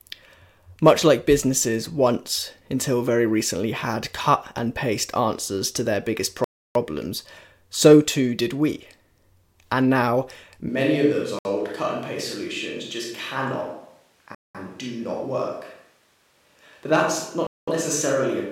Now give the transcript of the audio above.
much like businesses once, until very recently, had cut and paste answers to their biggest problems, so too did we. And now, many of those old cut and paste solutions just cannot and do not work. But that's not necessarily a